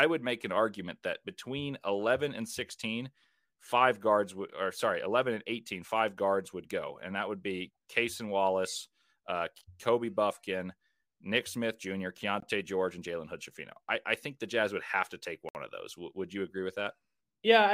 would make an argument that between 11 and 16, five guards would, or sorry, 11 and 18, five guards would go. And that would be Cason Wallace, uh, Kobe Bufkin, Nick Smith Jr., Keyonte George, and Jalen Hood I, I think the Jazz would have to take one of those. W- would you agree with that? Yeah,